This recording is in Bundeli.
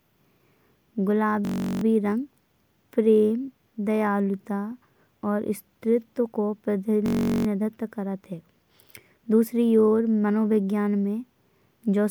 गुलाबी रंग प्रेम दयालुता और स्त्रित्व को प्रतिनिधित्व करत हइंगो। दूसरी और मनोविज्ञान में जो